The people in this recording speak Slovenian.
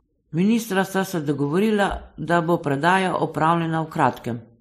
Ministra sta se dogovorila, da bo predaja opravljena v kratkem.